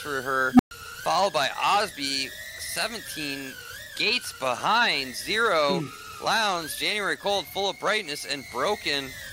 for her, followed by Osby, 17 gates behind. Zero. Hmm. Lounge, January Cold, full of brightness and broken.